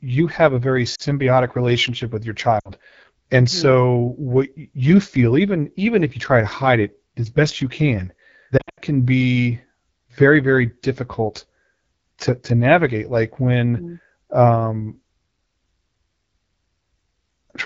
you have a very symbiotic relationship with your child. And mm-hmm. so what you feel even even if you try to hide it as best you can, that can be very very difficult to to navigate like when mm-hmm. um I'm